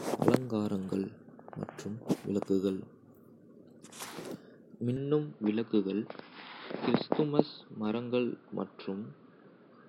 அலங்காரங்கள் மற்றும் விளக்குகள் மின்னும் விளக்குகள், கிறிஸ்துமஸ் மரங்கள் மற்றும்